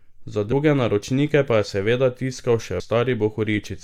Za druge naročnike pa je seveda tiskal še stari bohoričici.